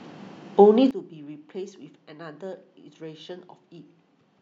only to be replaced with another iteration of it